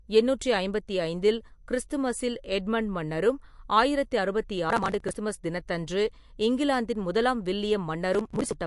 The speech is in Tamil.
எண்ணூற்றி ஐம்பத்தி ஐந்தில் கிறிஸ்துமஸில் எட்மண்ட் மன்னரும், ஆயிரத்து அறுபத்தி ஆறாம் ஆண்டு கிறிஸ்துமஸ் தினத்தன்று இங்கிலாந்தின் முதலாம் வில்லியம் மன்னரும்